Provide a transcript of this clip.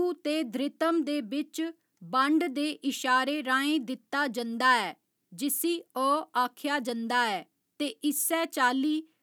ते धृतम दे बिच्च बंड दे इशारे राहें दित्ता जंदा ऐ, जिसी अ आखेआ जंदा ऐ, ते इस्सै चाल्ली